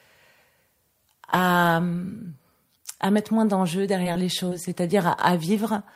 à, à mettre moins d'enjeux derrière les choses, c'est-à-dire à, vivre,